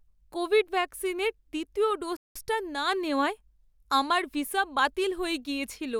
Covid ভ্যাকসিনের দ্বিতীয় ডোজটা না নেওয়ায় আমার ভিসা বাতিল হয়ে গিয়েছিল।